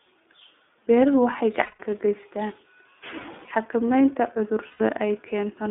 Beeruhu waxay gacan ka geystaan ??xakamaynta cudurrada ay keento